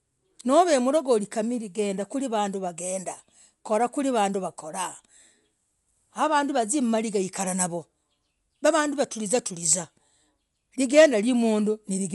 novemlogoli kamili genivanduu wegendaa korakulivanduu wakorah havanduu wazie mmaligah hikaranavoo nanduu nawatrizah triza lingenda limnduu nilingenda